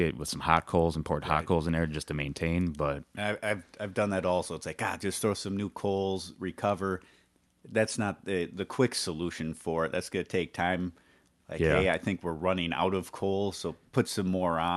with some hot coals and poured right. hot coals in there just to maintain. But I, have I've done that also. It's like God, just throw some new coals, recover. That's not the the quick solution for it. That's gonna take time. Like, yeah. hey, I think we're running out of coal, so put some more